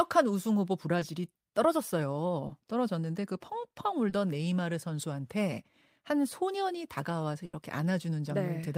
강력한 우승 후보 브라질이 떨어졌어요. 떨어졌는데 그 펑펑 울던 네이마르 선수한테 한 소년이 다가와서 이렇게 안아주는 장면이 네.